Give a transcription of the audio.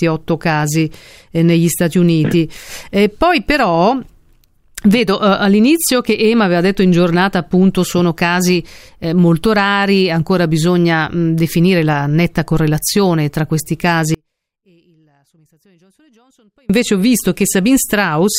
8 casi eh, negli Stati Uniti. E poi però Vedo uh, all'inizio che Ema aveva detto in giornata appunto sono casi eh, molto rari, ancora bisogna mh, definire la netta correlazione tra questi casi invece ho visto che Sabine Strauss,